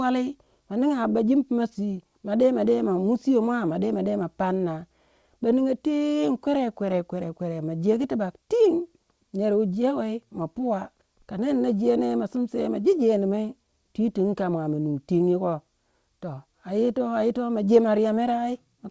bwali ma ninga bajimpi ma si ma musiyo mua ma de ma panna baninga teng kwerek kwerek kwerek ma jegu tibak teng. Ner wu jewei ma puwo ka ner na je ne ma simsei ma je jendi mai, twi tu in ka mua manui tengu koh toh a yito a yito ma je ma riya mere ai ma